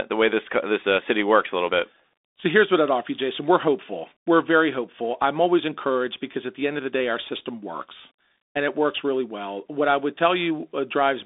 the way this this uh, city works a little bit. So here's what I'd offer you, Jason. We're hopeful. We're very hopeful. I'm always encouraged because at the end of the day, our system works and it works really well. What I would tell you uh, drives